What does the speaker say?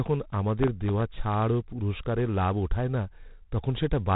যখন আমাদের দেওয়া ছাড় ও পুরস্কারের লাভ ওঠায় না, তখন সেটা